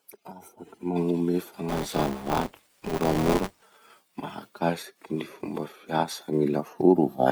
Afaky magnome fagnazavà moramora mahakasiky ny fomba fiasa ny laforo va